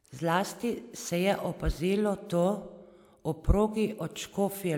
Zlasti se je opazilo to ob progi od Škofje